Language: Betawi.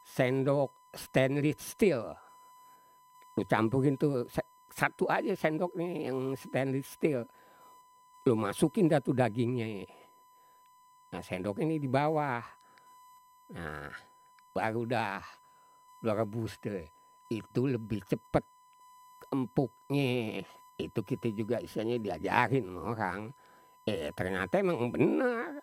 sendok stainless steel lo campurin tuh satu aja sendoknye yang stainless steel, lo masukin dah tuh dagingnye nah sendoknye nih di bawah, nah baru dah lu rebus deh, itu lebih cepet empuknye, itu kita juga istilahnye diajarin ma orang eh ternyate mang benar.